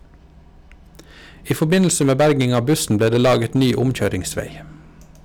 I forbindelse med berging av bussen ble det laget ny omkjøringsvei.